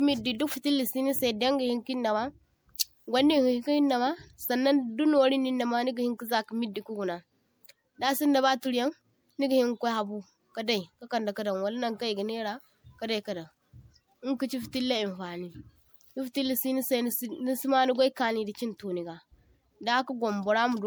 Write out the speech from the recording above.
middi di fitilla si’nisai daŋ gahinkin nama, gwaŋdi gihinkin nama saŋnaŋ da nori nin nama nigahin ka zaka middi ku guna, dasinda baturyaŋ nigihin ka kwai habu kadai ka kaŋda kadaŋ walnaŋkaŋ i’ga naira kadai kadaŋ, inga kachi fitilla hinfani. Di fitilla si nisai nisi nisi ma nigwai kani da chinto niga, dan haka gwamma burra ma